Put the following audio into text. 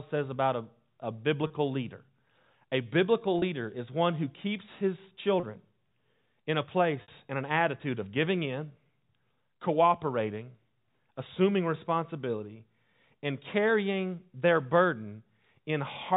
says about a, a biblical leader. A biblical leader is one who keeps his children in a place and an attitude of giving in, cooperating, assuming responsibility, and carrying their burden in